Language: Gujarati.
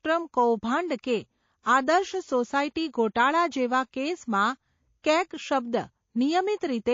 કૌભાંડ કે, આદર્શ સોસાયટી ગોટાળા જેવા કેસમાં, કેગ શબ્દ નિયમિત રીતે